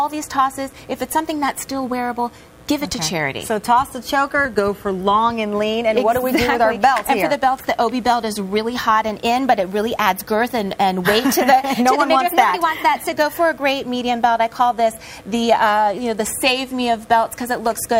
these tosses, if it's something that's still wearable, give it okay. to charity. So toss the choker, go for long and lean, and exactly. what do we do with our belts And for the belts, the obi belt is really hot and in, but it really adds girth and, and weight to the, no to one the Wants Nobody that. wants that. So go for a great medium belt. I call this the, uh, you know, the save me of belts because it looks good